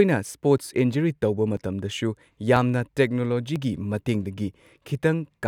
Sports injury ꯇꯧꯕ ꯃꯇꯝꯗꯁꯨ ꯌꯥꯝꯅ ꯇꯦꯛꯅꯣꯂꯣꯖꯤꯒꯤ ꯃꯇꯦꯡꯗꯒꯤ ꯈꯤꯇꯪꯀꯥꯟꯅꯍꯜꯂꯤ꯫